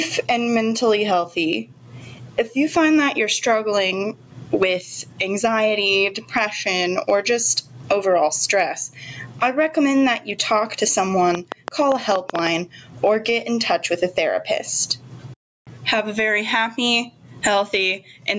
and mentally healthy. If you find that you're struggling with anxiety, depression, or just overall stress, I recommend that you talk to someone, call a helpline, or get in touch with a therapist. Have a very happy, healthy, and